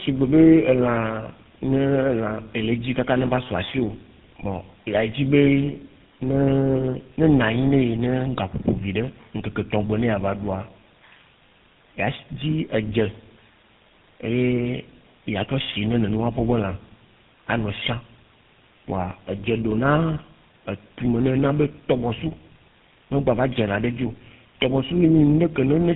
shigbe be elã, ne elã ele zdi kaka ne veva su asiwo, bon, eya edzibe ne ne nanyi ne ye ne gaƒoƒo viɖe ŋkeke tɔ̃ gbe ne ya va ɖua, ya sh- dzi edze ye a tsɔ shi ne nene ma ƒe be lã, a nɔ shã, kpɔa edze ɖo na etume nɛ na be tɔbɔsu me gba va dze na ne edzio. Tɔbɔsu enyi ŋɖe ke ne ne